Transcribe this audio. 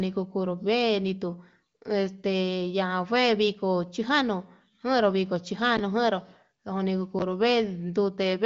kuku noveritu este niya njue viko xhijanu yudu viko xhijanu, lojuanru nduni kukoro vee endute